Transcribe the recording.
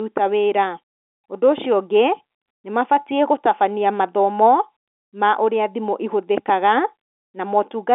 ikĩruta wĩra. Ũndũ ũcio ũngĩ, nĩ mabatiĩ gũtabania mathomo ma ũrĩa thimũ ihũthĩkaga na maũtungata